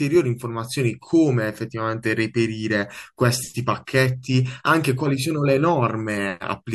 ulteriori informazioni come effettivamente reperire questi pacchetti, anche quali sono le norme